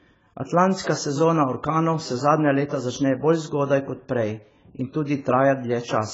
Atlantska sezona orkanov se zadnja leta začne bolj zgodaj kot prej in tudi traja dlje časa.